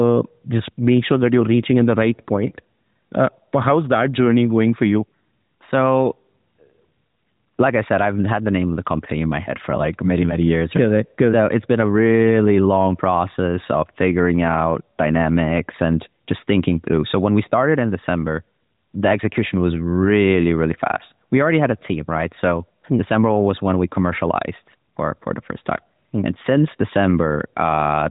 uh, just make sure that you're reaching in the right point. Uh, how's that journey going for you? So like I said, I've had the name of the company in my head for like many, many years. Right? Good, it, good. So it's been a really long process of figuring out dynamics and just thinking through. So when we started in December, the execution was really, really fast. We already had a team, right? So hmm. December was when we commercialized for, for the first time. Hmm. And since December, uh,